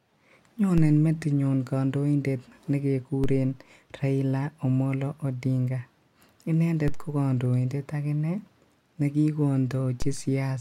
Nyone metinyun kondoitet nekekuren Raila Omolo Odinga, inendet ko kandoindet akinee ne kikondochi siasa